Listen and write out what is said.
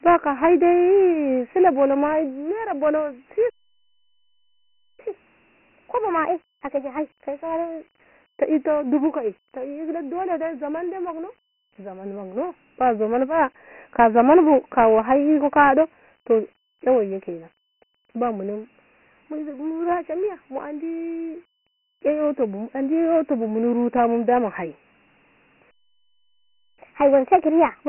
baya ka hai dai sile bolo ma'i naira bolo sisi kobo ma'i a keje hai kaiso ito ta har dubu ka'i ta i dolo dai zaman dai mokno zaman mokno baya zaman baya ka zaman bu ka ko hai iko ka'a ɗo toh ei woiye kenan baya muni mu rashe miya mu andi ei ƙoto bu mu andi ei ƙoto bu muni ruta mu daman hai hai wonse ki riya mu